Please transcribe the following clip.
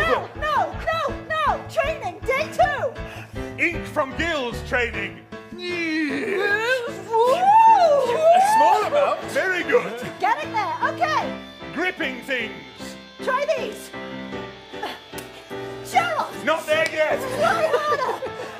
no, no, no, no. Training, day two. Ink from gills training. A small amount. Very good. Getting there. Okay. Gripping things. Try these. Cheryl. Not there yet. Try harder.